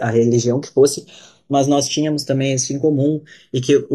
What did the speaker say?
a religião que fosse, mas nós tínhamos também isso em comum e que o